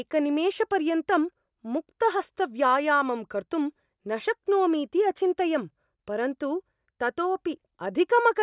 एकनिमेषपर्यन्तं मुक्तहस्तव्यायामं कर्तुं न शक्नोमीति अचिन्तयं, परन्तु ततोपि अधिकम्